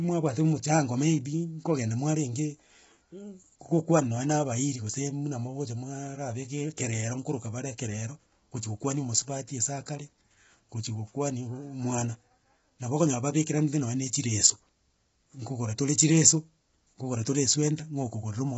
mwabwate omochango, maybe kogenda mwarenge go kwani nonya abairi gose mbuna mogocha mwarabeka ekerero koroka bare ekerero, guchi gokwani omosubati ase agakare. gochi gokwani omwana. Nabo okonyora babekeranetie nonya chireso kogora tore chireso kogora tore chireso. kogora tore eswenta, nigo okogoresa